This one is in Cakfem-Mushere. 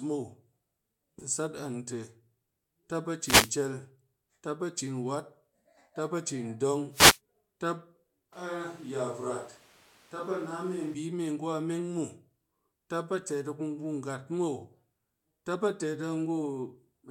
muw. Di sat an tap a cin wat, tap a cin chel, tap a cin dong, tap ya vurat, tap a naa mee mbi mee ngu a meng muw, tap a tet a ngu ngat muw, tap a tet a ngu